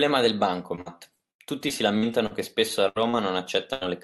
del bancomat: tutti si lamentano che spesso a Roma non accettano le